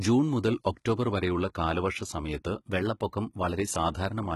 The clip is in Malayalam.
ജൂൺ മുതൽ ഒക്ടോബർ വരെയുള്ള കാലവർഷ സമയത്ത് വെള്ളപ്പൊക്കം വളരെ സാധാരണമായ